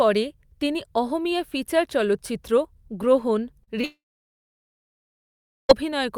পরে, তিনি অহমীয়া ফিচার চলচ্চিত্র 'গ্রহণ', অভিনয়